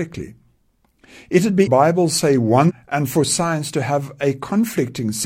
It'd be Bible say one and for science to have a conflicting